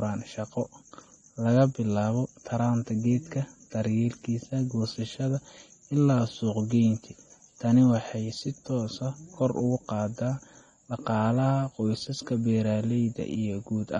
shaqo laga bilaabo taranta geedka, daryeelkiisa, goosashada, ilaa suuq geynta. Tani waxay si toos ah kor ugu qaaddaa dhaqaalaha qoysaska beeraleyda iyo guud